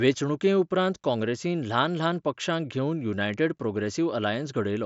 वेंचणुकेउपरांत काँग्रेसीन ल्हान ल्हान पक्षांक घेवन 'युनायटेड प्रॉग्रॅसिव्ह अलायन्स' घडयलो.